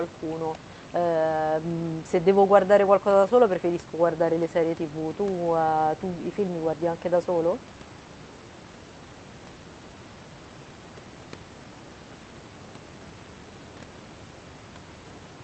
qualcuno. Ehm, se devo guardare qualcosa da solo, preferisco guardare le serie TV. Tu, eh, tu i film li guardi anche da solo?